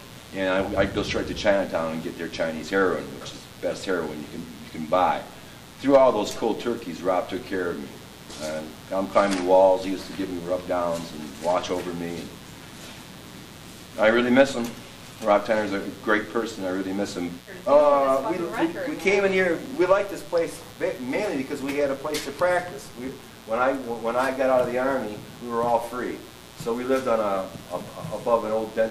and I, would go straight to Chinatown and get their Chinese heroin, which is the best heroin you can you can buy. Through all those cold turkeys, Rob took care of me. And I'm climbing walls. He used to give me rub downs and watch over me. And I really miss him. Rob Tyner's a great person. I really miss him. Uh, we, we, came in here. We liked this place mainly because we had a place to practice. We, when I when I got out of the army, we were all free. So we lived on a, a above an old